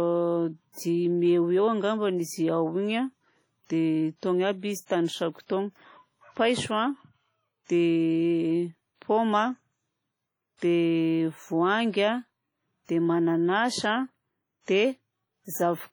dimy eo ho eo angmba izy ao igny a, dia itony aby izy tagnisaiko itony: paiso a, dia pôma a, dia voangy a, dia mananasy a, dia zavokà.